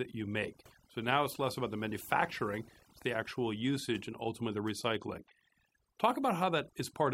that you make. So now it's less about the manufacturing, it's the actual usage and ultimately the recycling. Talk about how that is part